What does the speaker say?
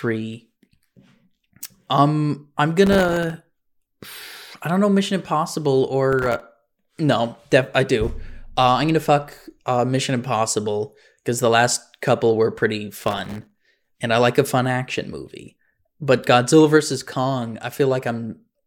3. Um I'm going to I don't know Mission Impossible or uh, no, def- I do. Uh, I'm going to fuck uh, Mission Impossible because the last couple were pretty fun and I like a fun action movie. But Godzilla vs Kong, I feel like I'm